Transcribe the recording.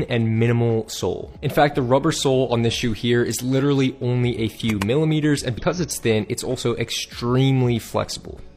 and minimal sole. In fact, the rubber sole on this shoe here is literally only a few millimeters, and because it's thin, it's also extremely flexible.